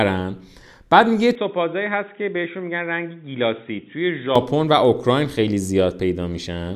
بعد میگه توپازهایی هست که بهشون میگن رنگ گیلاسی توی ژاپن و اوکراین خیلی زیاد پیدا میشن